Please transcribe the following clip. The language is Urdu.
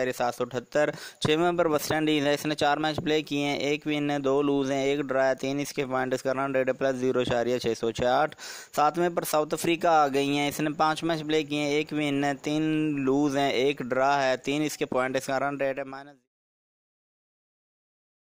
شریعہ سات سو اٹھتر چھویں پر ویسٹ انڈیز ہے اس نے چار میچ پلے کیے ہیں ایک ون ہے دو لوز ہیں ایک ڈرا ہے تین اس کے پوائنٹ اس کا رن ریٹ ہے پلس زیرو شاریہ چھ سو چھیاٹھ آٹھ ساتویں پر ساؤتھ افریقہ آ گئی ہیں اس نے پانچ میچ پلے کیے ہیں ایک ون ہے تین لوز ہیں ایک ڈرا ہے تین اس کے پوائنٹ اس کا رن ریٹ ہے مائنس زیرو شاریہ دو سو آٹھ آٹھویں پر